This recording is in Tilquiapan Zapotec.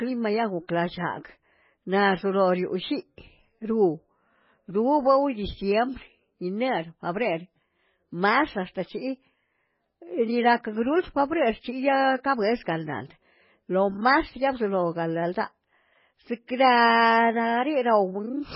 clima yagoklallagꞌ naꞌrzolo yogꞌlliꞌru rubou diciembr, iner, fabrer, marz, ax̱tachiꞌ yirakruch febrer chiakabueskaldad lo mas ya wzoro ḻee ldaa sikraarariraubr